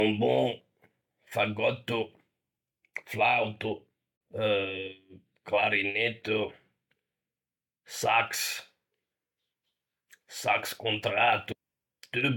trombon, fagòtto, flauto, ehhhhh.... clarinetto.. sax... sax contrato.... tubba...